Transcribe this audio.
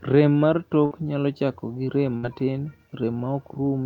rem mar tok nyalo chako gi rem matin, rem ma ok rum